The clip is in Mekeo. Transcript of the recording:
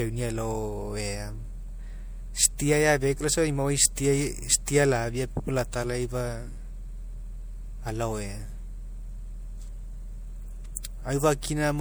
alao ea steer eafia kai lai imauai safa steer lafia latalaifa alao ea. Aufakinamo